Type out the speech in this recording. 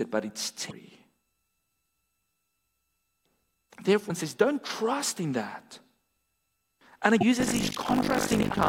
but it's temporary. Therefore, says, don't trust in that. And uses these contrasting outcomes